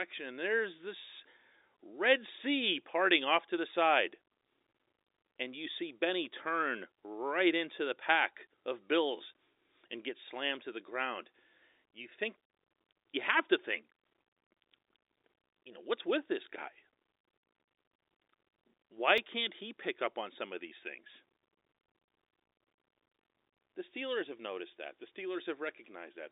direction, and there's this Red Sea parting off to the side. And you see Benny turn right into the pack of Bills and get slammed to the ground. You think, you have to think, you know, what's with this guy? Why can't he pick up on some of these things? The Steelers have noticed that. The Steelers have recognized that.